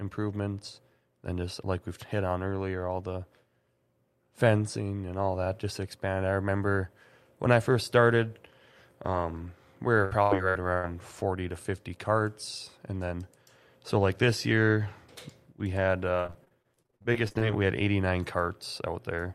improvements. And just like we've hit on earlier, all the fencing and all that just expand. I remember when I first started, um, we were probably right around 40 to 50 carts. And then, so like this year, we had uh, biggest night, we had 89 carts out there.